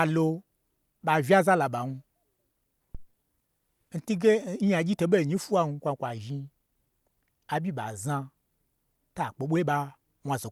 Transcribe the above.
Ɓalo, ɓa uyaza laɓan, n twuge nnyagyi toɓo nyi n fwuwa kwai kwa zhni aɓyi ɓa zna, ta a kpe ɓwaye n ɓa wna zokwo